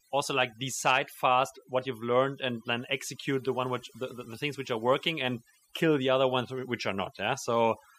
also like decide fast what you've learned and then execute the one which the, the, the things which are working and kill the other ones which are not yeah so